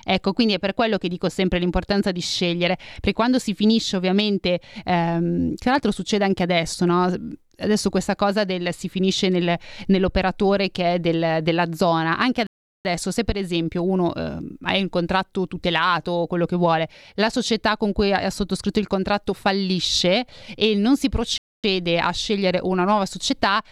Ecco, quindi è per quello che dico sempre l'importanza di scegliere, perché quando si finisce ovviamente, ehm, tra l'altro succede anche adesso, no? adesso questa cosa del si finisce nel, nell'operatore che è del, della zona, anche adesso se per esempio uno eh, ha un contratto tutelato o quello che vuole, la società con cui ha sottoscritto il contratto fallisce e non si procede a scegliere una nuova società,